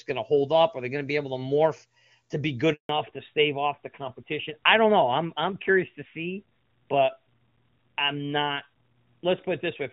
going to hold up. Are they going to be able to morph to be good enough to stave off the competition? I don't know. I'm I'm curious to see, but I'm not let's put it this way: if